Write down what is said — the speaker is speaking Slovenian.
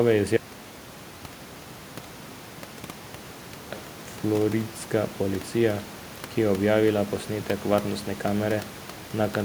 izjave floridska policija, ki je objavila posnetek varnostne kamere, na